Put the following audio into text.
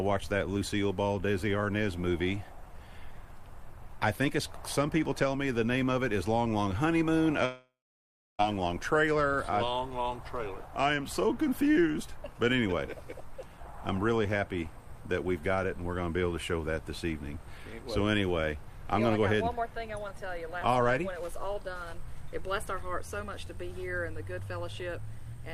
watch that Lucille Ball Desi Arnaz movie. I think it's some people tell me the name of it is Long Long Honeymoon. Other Long Long Trailer. I, long Long Trailer. I am so confused. But anyway, I'm really happy that we've got it and we're going to be able to show that this evening. So anyway, I'm going to go ahead. One more thing I want to tell you. Last Alrighty. when it was all done, it blessed our hearts so much to be here and the good fellowship